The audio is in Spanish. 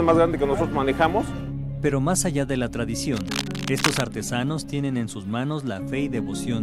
el más grande que nosotros manejamos. Pero más allá de la tradición, estos artesanos tienen en sus manos la fe y devoción